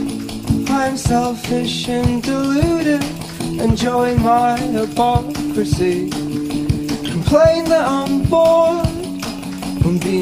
I'm selfish and deluded, Enjoy my hypocrisy. Complain that I'm bored, when being